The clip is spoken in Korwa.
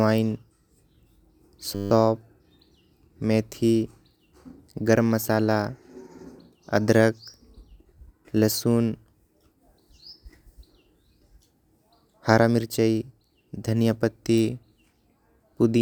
अजवाइन, सौंप, मेथी, गरम मसाला, अदरक। लहसुन, हरा मिर्चा, ई धनिया पत्ती, पुदीना।